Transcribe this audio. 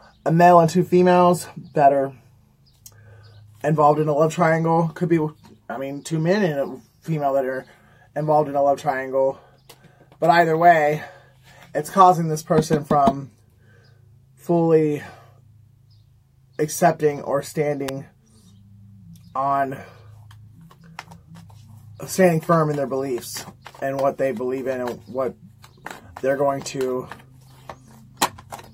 a male and two females that are involved in a love triangle. Could be, I mean, two men and a female that are involved in a love triangle. But either way, it's causing this person from fully accepting or standing on standing firm in their beliefs and what they believe in and what they're going to